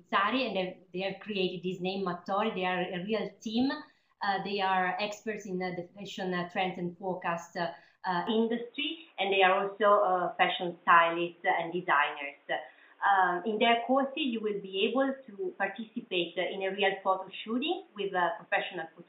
Pellizzari, and they, have created this name Mattori. They are a real team. Uh, they are experts in uh, the fashion uh, trends and forecast uh, industry, and they are also uh, fashion stylists and designers. Um, in their courses, you will be able to participate in a real photo shooting with professional